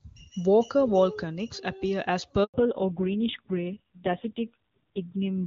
Walker Volcanics appear as purple or greenish-grey dacitic ignimbrite.